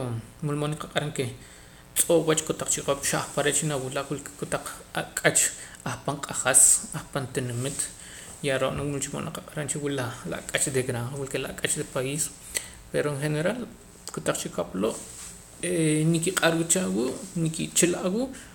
wulmood nqaq'aram ke tz'oo' wach kotaq chikop xah ahpare' xa nawila' wila kotaq ak'ach ahpan q'ajas ahpantinimit ya ro'na wulcha mood naqaq'aram cha wula la ak'ach de granja porque la ak'ach del pais peor en general kotaq chikop loo' eeh nikiq'arwa awuu' nkiwila awuu'